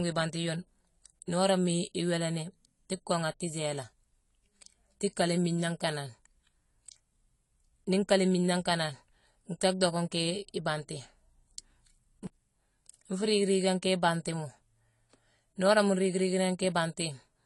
ibanti yune, nii worama iiwéélé ni, tii konghé a tiiséla. Tii kali mmiigne nangh kanane. Nii nkali mmiigne nangh kanane, nkaa dhocka nkéé ibanti. Nfuu riig-riigé nkéé ibantimo; nii worama nrii-riigani nkéé ibanti yune,